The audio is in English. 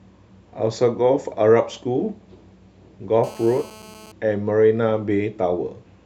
Alsagoff Arab School Gul Road and Marina Bay Tower